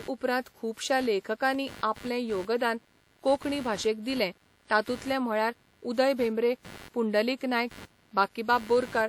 उपरांत खुबशा लेखकांनी आपलें योगदान कोंकणी भाशेक दिलें तातूंतले म्हळ्यार उदय भेंब्रे, पुंडलीक नायक, बाकीबाब बोरकार,